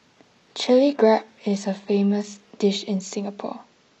Chilli Crab is a famous dish in Singapore